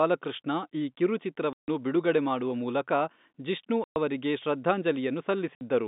ಬಾಲಕೃಷ್ಣ ಈ ಕಿರುಚಿತ್ರವನ್ನು ಬಿಡುಗಡೆ ಮಾಡುವ ಮೂಲಕ ಜಿಷ್ಣು ಅವರಿಗೆ ಶ್ರದ್ಧಾಂಜಲಿಯನ್ನು ಸಲ್ಲಿಸಿದ್ದರು.